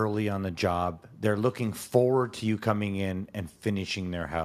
early on the job. They're looking forward to you coming in and finishing their